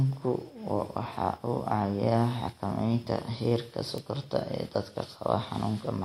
waxa uu caawiyaa xakamaynta heerka sonkorta ee dadka qaba xanuunka